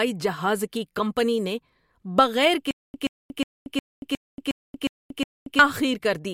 جہاز کی کمپنی نے بغیر کسی تاخیر کر دی۔